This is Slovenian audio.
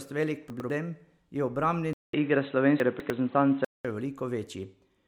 velik problem, je obrambni del igre slovenske reprezentance še veliko večji.